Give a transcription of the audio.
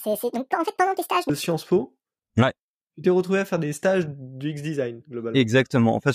c'est, c'est... donc en fait pendant tes stages de Sciences Po, tu t'es retrouvé à faire des stages du X-Design globalement. Exactement. En fait,